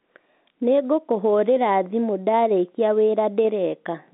Nĩngũkũhũrĩra thĩmũ ndarĩkĩa wĩra ndĩreka